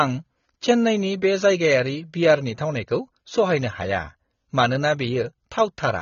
आं चेन्नाईनि बे जायगायारि बियारनि थावनायखौ सहायनो हाया मानोना बेयो थावथारा।